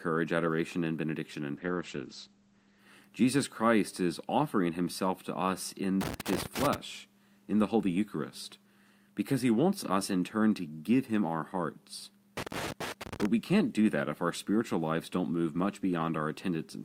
encourage adoration and benediction in parishes. Jesus Christ is offering himself to us in his flesh, in the Holy Eucharist because he wants us in turn to give him our hearts. But we can't do that if our spiritual lives don't move much beyond our attendance at